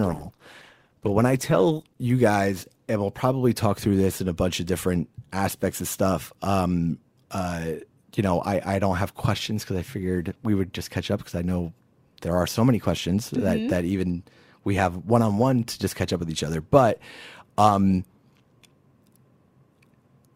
general. Yeah but when I tell you guys, and we'll probably talk through this in a bunch of different aspects of stuff. Um, uh, you know, I, I don't have questions because I figured we would just catch up because I know there are so many questions mm-hmm. that, that even we have one on one to just catch up with each other. But um,